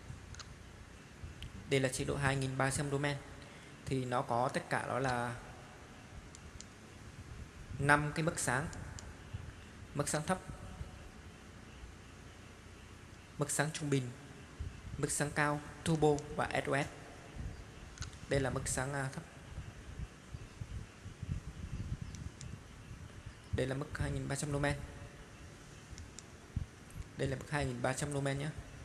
đây là chế độ 2300 lumen thì nó có tất cả đó là 5 cái mức sáng mức sáng thấp mức sáng trung bình mức sáng cao turbo và SOS đây là mức sáng à, thấp đây là mức 2300 lumen đây là mức 2300 lumen nhé